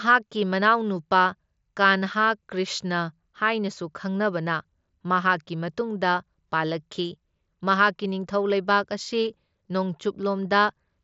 ꯃꯍꯥꯛꯀꯤ ꯃꯅꯥꯎꯅꯨꯄꯥ ꯀꯥꯟꯍꯥ ꯀ꯭ꯔꯤꯁꯅ ꯍꯥꯏꯅꯁꯨ ꯈꯪꯅꯕꯅ ꯃꯍꯥꯛꯀꯤ ꯃꯇꯨꯡꯗ ꯄꯥꯜꯂꯛꯈꯤ, ꯃꯍꯥꯛꯀꯤ ꯅꯤꯡꯊꯧ ꯂꯩꯕꯥꯛ ꯑꯁꯤ ꯅꯣꯡꯆꯨꯞꯂꯣꯝꯗ